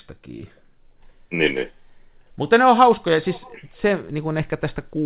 kiinni. Niin, niin. Mutta ne on hauskoja, siis se niin kuin ehkä tästä